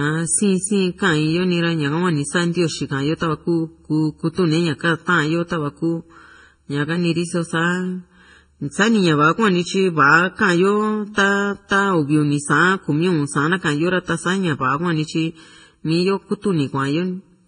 ñaa sii sii ka´an iyo nira ña ñakahua ni sa ntioxi kaa´yo tava ku kuu kutene ña ka´an ta´an yo tava ku ñaka niriso sa sani ña va´a hua nityi va´a ka´an yo ta ta uvi uni Sa'an kumi u´un Sa'an kaayo ra tasa ña va´a hua nityi mii´yo kutuni kuayo ni